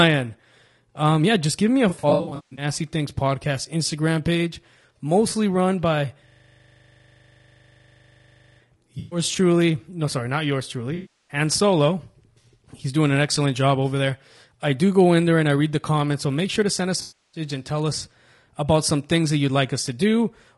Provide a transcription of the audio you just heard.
end, um, yeah, just give me a follow on the Nasty Things Podcast Instagram page, mostly run by yours truly. No, sorry, not yours truly. Han Solo. He's doing an excellent job over there. I do go in there and I read the comments, so make sure to send us and tell us about some things that you'd like us to do